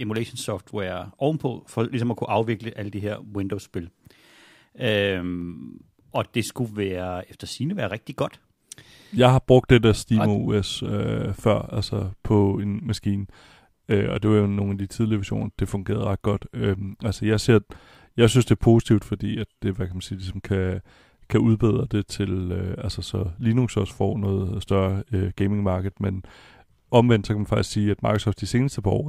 emulation software ovenpå, for ligesom at kunne afvikle alle de her Windows-spil. Øhm, og det skulle være, efter sine være rigtig godt. Jeg har brugt det der SteamOS øh, før, altså på en maskine, øh, og det var jo nogle af de tidlige versioner, det fungerede ret godt. Øh, altså jeg ser, jeg synes det er positivt, fordi at det, hvad kan man sige, ligesom kan, kan udbedre det til, øh, altså så Linux også får noget større øh, gaming-marked, men omvendt så kan man faktisk sige, at Microsoft de seneste par år